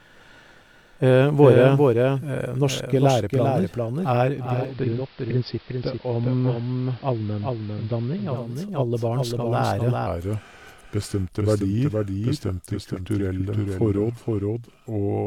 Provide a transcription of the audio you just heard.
Våre norske læreplaner er bygd opp rundt prinsippet om allmenndanning, at alle barn skal lære bestemte verdier, bestemte kulturelle forråd og